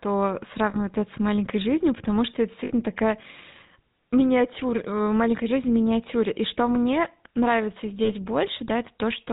кто сравнивает это с маленькой жизнью, потому что это действительно такая миниатюр, маленькая э, жизнь в миниатюре. И что мне нравится здесь больше, да, это то, что